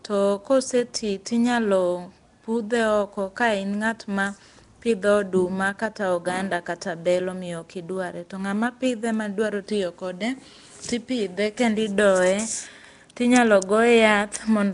to kosetii tinyalo pudhe oko ka in ng'at mapidho oduma, kata oganda, kata bel omiyo okidware. To ng'ama pidhe madwaro tiyo kode, tipidhe, kendo idoe tinyalo goe yath mondo